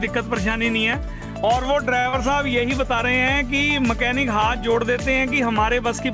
दिक्कत परेशानी नहीं है और वो ड्राइवर साहब यही बता रहे हैं कि मकैनिक हाथ जोड़ देते हैं कि हमारे बस की